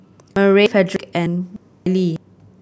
Murray Frederick and Wylie